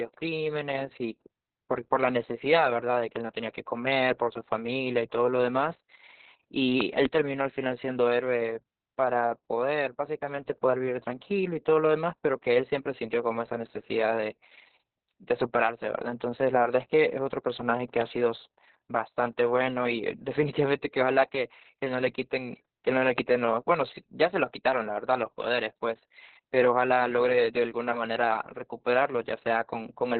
crímenes y por, por la necesidad, ¿verdad? De que él no tenía que comer, por su familia y todo lo demás. Y él terminó al final siendo héroe para poder, básicamente, poder vivir tranquilo y todo lo demás, pero que él siempre sintió como esa necesidad de superarse, ¿verdad? Entonces, la verdad es que es otro personaje que ha sido s- bastante bueno y eh, definitivamente que ojalá que, que no le quiten, que no le quiten los, bueno, sí, ya se los quitaron, la verdad, los poderes, pues, pero ojalá logre de alguna manera recuperarlos, ya sea con, con el